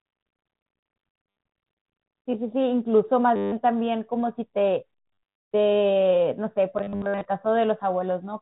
sí, sí, sí, incluso más bien también como si te de, no sé, por ejemplo, en el caso de los abuelos, ¿no?